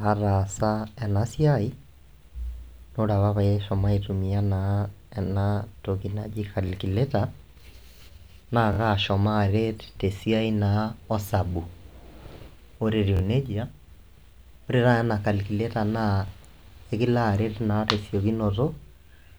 pataasa ena siai ore apa paishomo aitumia naa ena toki naji calculator naa kashomo aaret tesiai naa osabu ore etiu nejia ore taata ena calculator naa ekilo aret naa tesiokinoto